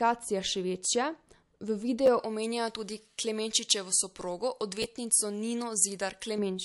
še večja, v videu omenjajo tudi Klemenčičevo soprogo odvetnico Nino Zidar Klemenčič.